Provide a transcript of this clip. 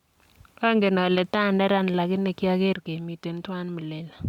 Onge ole taa neran, lakini kioger kemiten twan milele.